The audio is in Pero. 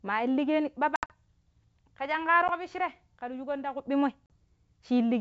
ma ilikeni ɓaɓa ke shenha warko pishirei kar shukana ta kubimmoi shi